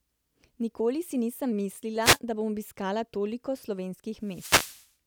Nikoli si nisem mislila, da bom obiskala toliko slovenskih mest.